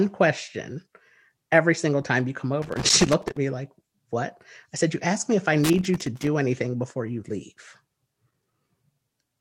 question every single time you come over. And she looked at me like, what? I said, you ask me if I need you to do anything before you leave.